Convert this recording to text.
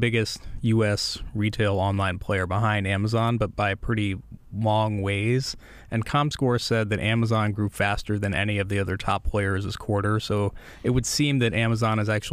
biggest U.S. retail online player behind Amazon, but by a pretty long ways. And ComScore said that Amazon grew faster than any of the other top players this quarter. So it would seem that Amazon is actually